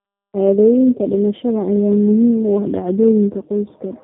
Shahaadooyinka dhimashada ayaa muhiim u ah dhacdooyinka qoyska.